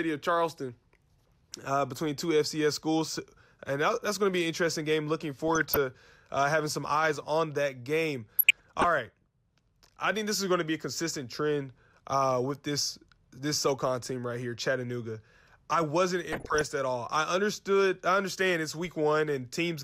of Charleston uh, between two FCS schools. And that's going to be an interesting game. Looking forward to uh, having some eyes on that game. All right. I think this is going to be a consistent trend uh, with this this SoCon team right here, Chattanooga. I wasn't impressed at all. I understood. I understand it's week one and teams